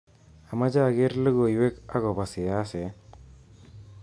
Amache aker logoiwek akobo siaset